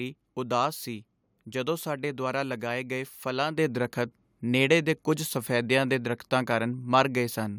ਉਦਾਸ ਸੀ ਜਦੋਂ ਸਾਡੇ ਦੁਆਰਾ ਲਗਾਏ ਗਏ ਫ਼ਲਾਂ ਦੇ ਦਰੱਖਤ ਨੇੜੇ ਦੇ ਕੁੱਝ ਸਫ਼ੈਦਿਆਂ ਦੇ ਦਰਖਤਾਂ ਕਾਰਨ ਮਰ ਗਏ ਸਨ।